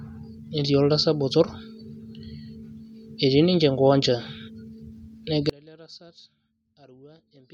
netii oltasat botorr etii ninche enkiwanja negira empira